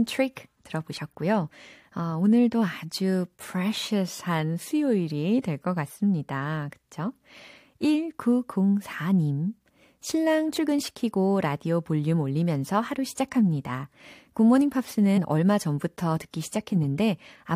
Trick 들어보셨고요. 어, 오늘도 아주 precious한 수요일이 될 것 같습니다. 그쵸? 1904님. 신랑 출근시키고 라디오 볼륨 올리면서 하루 시작합니다. 굿모닝 팝스는 얼마 전부터 듣기 시작했는데